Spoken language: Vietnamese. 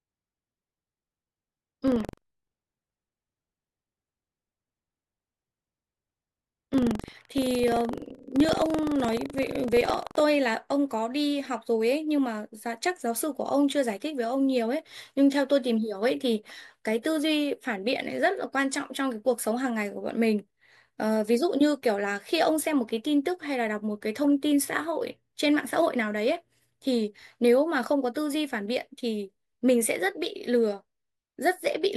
ừ Ừ, thì ờ, như ông nói về, về ờ, tôi là ông có đi học rồi ấy nhưng mà giá, chắc giáo sư của ông chưa giải thích với ông nhiều ấy nhưng theo tôi tìm hiểu ấy thì cái tư duy phản biện ấy rất là quan trọng trong cái cuộc sống hàng ngày của bọn mình Ờ, ví dụ như kiểu là khi ông xem một cái tin tức hay là đọc một cái thông tin xã hội trên mạng xã hội nào đấy ấy, thì nếu mà không có tư duy phản biện thì mình sẽ rất bị lừa rất dễ bị